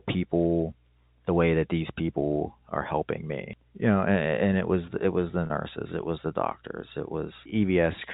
people the way that these people are helping me you know, and, and, it was it was the nurses, it was the doctors, it was EVS